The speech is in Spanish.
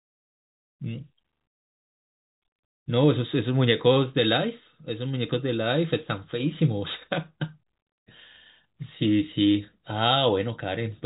Mm, No, esos, esos muñecos de Life, esos muñecos de Life están feísimos. Sí, sí. Ah, bueno, Karen,